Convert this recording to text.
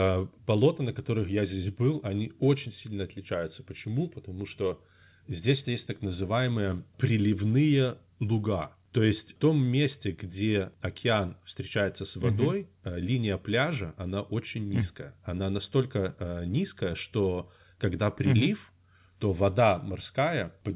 а, болота, на которых я здесь был, они очень сильно отличаются. Почему? Потому что здесь есть так называемые приливные луга. То есть в том месте, где океан встречается с водой, mm линия пляжа, она очень низкая. Она настолько э, низкая, что когда прилив, mm то вода морская